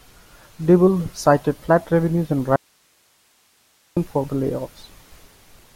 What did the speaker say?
Dible cited flat revenues and rising for the layoffs.